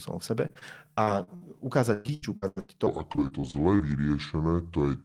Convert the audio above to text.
spôsobom v sebe. A ukázať gíč, ukázať to, ako je to zle vyriešené, to je